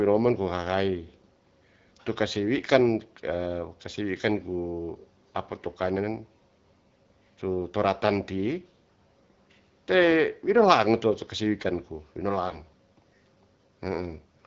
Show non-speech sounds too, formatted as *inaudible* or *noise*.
piroman huhai to kasi wi' kan *hesitation* kasi wi' kan ku apa to kanen tu toratan ti''i, te wirolaang to se kase wikan ku winolaang.